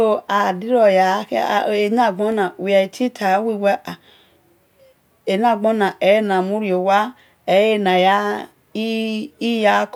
enagbona enagbona e̱ na muriowa